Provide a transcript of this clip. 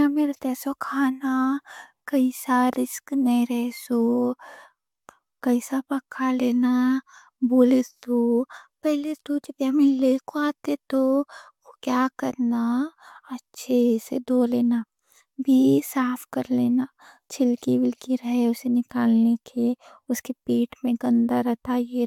میں رتے سو کھانا، کائیں کوں رسک نہیں رہسو۔ کائیں کوں پکا لینا، بولے تو، پہلے تو جب ہمیں لے کو آتے تو، کیا کرنا؟ اچھے سے دھو لینا، بھی صاف کر لینا۔ چھلکی ولکی رہے تو نکالنے کے، اس کے پیٹ میں گندہ رہتا، یہ